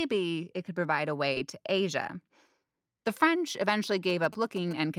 maybe it could provide a way to Asia. The French eventually gave up looking and